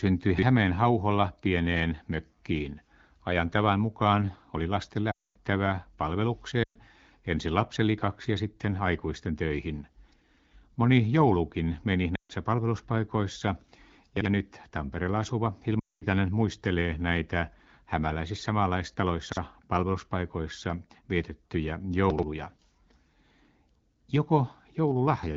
syntyi Hämeen hauholla pieneen mökkiin. Ajan tavan mukaan oli lasten lähdettävä palvelukseen, ensin lapselikaksi ja sitten aikuisten töihin. Moni joulukin meni näissä palveluspaikoissa, ja nyt Tampereella asuva Hilma Viitanen muistelee näitä hämäläisissä maalaistaloissa palveluspaikoissa vietettyjä jouluja. Joko joululahjoja